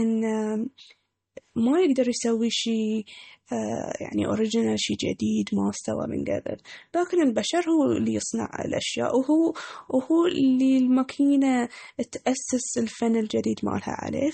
ما يقدر يسوي شي يعني أوريجينال شي جديد ما استوى من قبل. لكن البشر هو اللي يصنع الأشياء وهو اللي المكينة تأسس الفن الجديد مالها عليه.